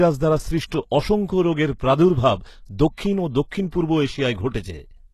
দ্বারা সৃষ্ট অসংখ্য রোগের প্রাদুর্ভাব দক্ষিণ ও দক্ষিণ পূর্ব এশিয়ায় ঘটেছে।